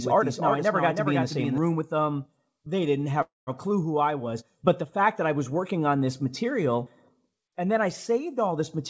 with these artists. Now, I never got to be in the same room with them. They didn't have a clue who I was. But the fact that I was working on this material and then I saved all this